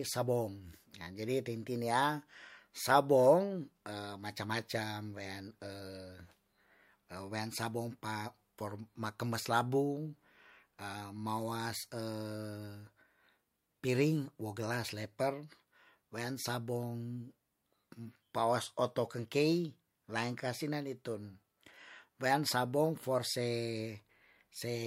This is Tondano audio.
sabong, jadi tintin ya, sabong macam- macam, wean wean sabong pa for ma kemas labung, mawas piring, gelas, leper. Wean sabong pawas otoken kei, laen kasinan itun wean sabong for se se